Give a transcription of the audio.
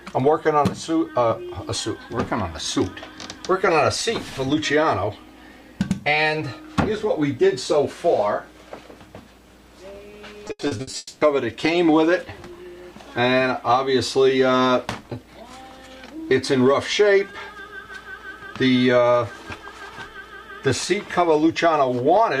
I'm working on a suit, uh, a suit, working on a suit, working on a seat for Luciano, and here's what we did so far. This is the seat cover that came with it, and obviously uh, it's in rough shape. The uh, the seat cover Luciano wanted